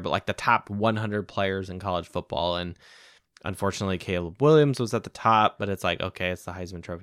but like the top 100 players in college football. And unfortunately, Caleb Williams was at the top, but it's like, okay, it's the Heisman Trophy